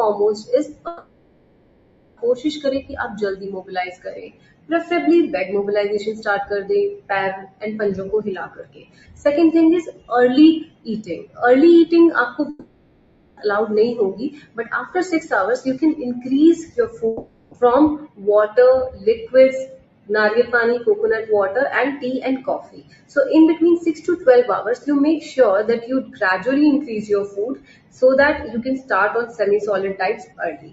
foremost is कोशिश करें कि आप जल्दी मोबिलाइज करें प्रेफरेबली बेड मोबिलाइजेशन स्टार्ट कर दें पैर एंड पंजों को हिला करके Second thing is early eating early eating आपको अलाउड नहीं होगी but after six hours you can increase your food from water, liquids, नारियल पानी coconut water and tea and coffee so in between six to twelve hours you make sure that you gradually increase your food so that you can start on semi solid types early